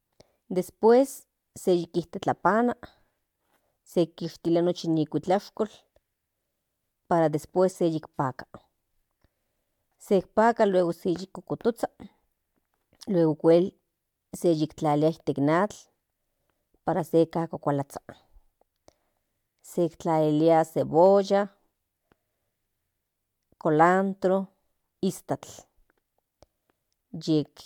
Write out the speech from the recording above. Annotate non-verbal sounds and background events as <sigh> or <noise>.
después se yiktitlapana se yikishtilia ni kuitlashkol para después se yikáka <noise> se ikpaka luego yikototozha luego okuel se yiktlalia itek atl para se kuakakalakatl okuel tlalilia cebolla colantro iztakl yek